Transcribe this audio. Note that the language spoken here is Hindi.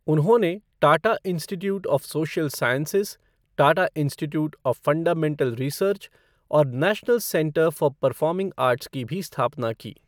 उन्होंने Tata Institute of Social Sciences, Tata Institute of Fundamental Research और National Centre for Performing Arts की भी स्थापना की।